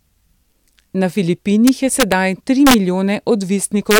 Na Filipinih je sedaj tri milijone odvisnikov